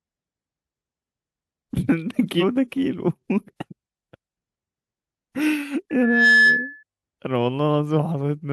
ده كيلو ده كيلو يا لهوي انا والله العظيم حصلت